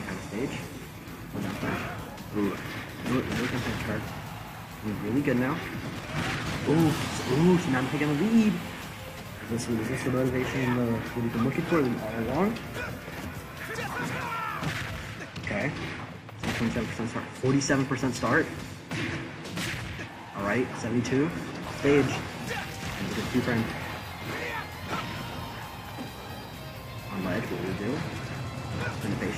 make on the stage. Ooh, no, no, no, no, no, really good now. Ooh, ooh, so now I'm taking the lead. Is this, is this the motivation uh, we've been looking for all along? Okay. 27% start. 47% start. Alright, 72. Stage. And get a two frame. On ledge, what do we do? Been